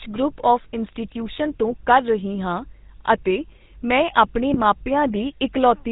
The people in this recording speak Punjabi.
ਗਰੁੱਪ ਆਫ਼ ਇੰਸਚੀਟਿਊਸ਼ਨ ਤੋਂ ਕਰ ਰਹੀ ਹਾਂ ਅਤੇ ਮੈਂ ਆਪਣੇ ਮਾਪਿਆਂ ਦੀ ਇਕਲੋਤੀ